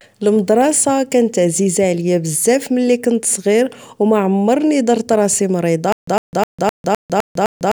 المدرسة كانت عزيزة علي بزاف ملي كنت صغير او معمرني درت راسي مريضة